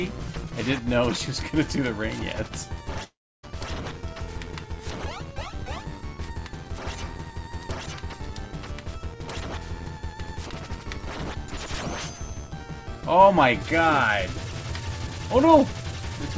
I didn't know she was gonna do the rain yet. Oh my god! Oh no! It's